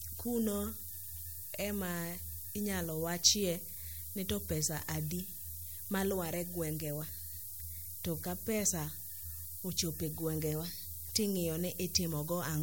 kuno ema inyalo wachie ni to pesa adi malwar e gwengewa to ka pesa ochopo e gwengewa ting'iyo ni itimogo